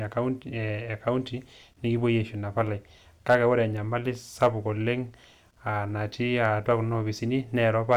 e County nekipuoi aisho Ina palai. Kake ore enyamali sapuk oleng' natii atua Kuna kopisini naa eropare